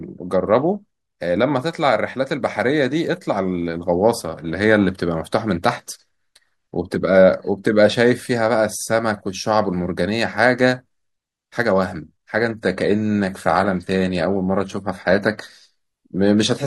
جربه آه، لما تطلع الرحلات البحرية دي اطلع الغواصة اللي هي اللي بتبقى مفتوحة من تحت وبتبقى وبتبقى شايف فيها بقى السمك والشعب المرجانية حاجة حاجة وهم حاجة انت كأنك في عالم تاني أول مرة تشوفها في حياتك م- مش هتحس